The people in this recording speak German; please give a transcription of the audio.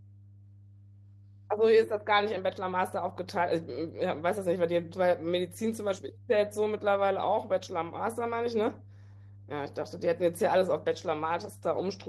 Also hier ist das gar nicht im Bachelor-Master aufgeteilt. Ich äh, ja, weiß das nicht, weil, die, weil Medizin zum Beispiel ist ja jetzt so mittlerweile auch Bachelor-Master, meine ich, ne? Ja, ich dachte, die hätten jetzt hier alles auf Bachelor-Master